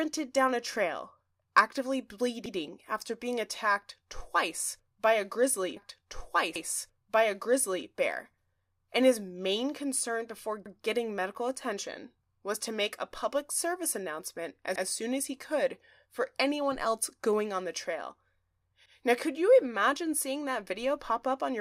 sprinted down a trail, actively bleeding after being attacked twice by a grizzly bear, and his main concern before getting medical attention was to make a public service announcement as soon as he could for anyone else going on the trail. Now, could you imagine seeing that video pop up on your